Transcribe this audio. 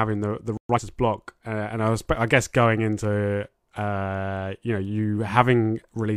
having the the writer's block, uh, and I was I guess going into uh, you know you having